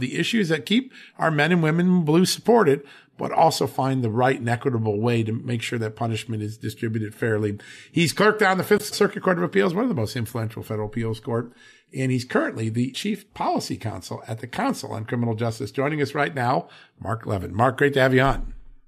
the issues that keep our men and women in blue supported, but also find the right and equitable way to make sure that punishment is distributed fairly. He's clerked on the Fifth Circuit Court of Appeals, one of the most influential federal appeals court, and he's currently the chief policy counsel at the Council on Criminal Justice. Joining us right now, Marc Levin. Marc, great to have you on.